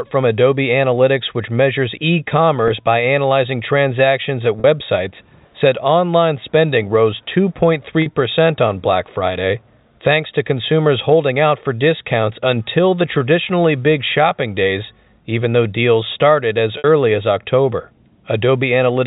from Adobe Analytics, which measures e commerce by analyzing transactions at websites, said online spending rose 2.3% on Black Friday thanks to consumers holding out for discounts until the traditionally big shopping days, even though deals started as early as October. Adobe Analytics